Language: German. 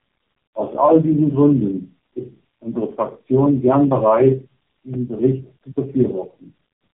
Aus all diesen Gründen ist unsere Fraktion gern bereit, diesen Bericht zu befürworten.